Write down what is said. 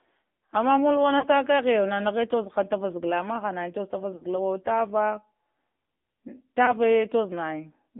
ama malwa na shakehiyo nanihi tozowo hange tavah zigilla ama ha nanyin tozowo zigillowo, tavahe togzowo nayan